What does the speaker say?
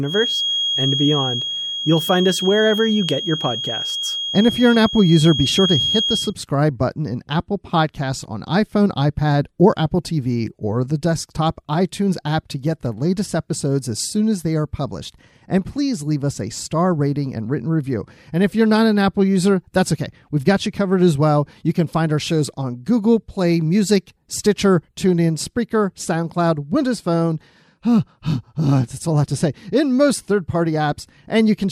universe and beyond. You'll find us wherever you get your podcasts. And if you're an Apple user, be sure to hit the subscribe button in Apple Podcasts on iPhone, iPad, or Apple TV, or the desktop iTunes app to get the latest episodes as soon as they are published. And please leave us a star rating and written review. And if you're not an Apple user, that's okay. We've got you covered as well. You can find our shows on Google Play Music, Stitcher, TuneIn, Spreaker, SoundCloud, Windows Phone that's all I have to say. In most third party apps, and you can